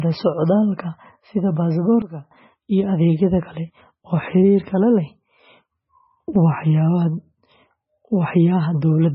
socdaalka sida baasaboorka, iyo adeegyada kale ee xiriirka la leh waaxyaha dowladda.